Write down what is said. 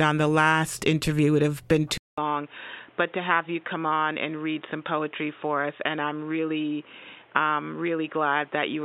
on the last interview, it would have been too long, but to have you come on and read some poetry for us. And I'm really um, really glad that you